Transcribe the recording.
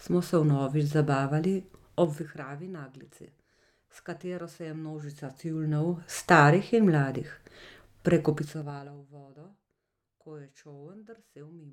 smo se vnovič zabavali ob vihravi naglici, s katero se je množica tjulnjev, starih in mladih, prekopicevala v vodo, ko je čoln drsel